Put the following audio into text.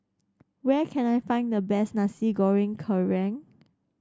where can I find the best Nasi Goreng Kerang